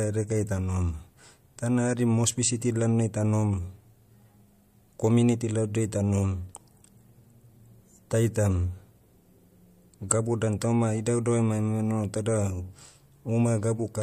edekai tanohom, tana hari mosbi city lalonai tanohom, community laodiai tanohom, taitam, gabu dan tauma idauidau emaim enoho tada, uma gabu